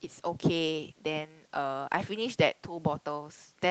it's okay then uh I finish that two bottles then